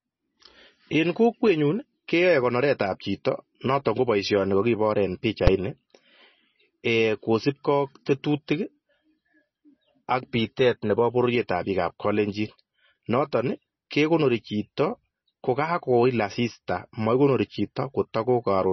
En kokwet nyun keyai konoret ab borto kosubkei ak panganutik ab bik ak kekonori chi eng saishek ab chekakwo asis ak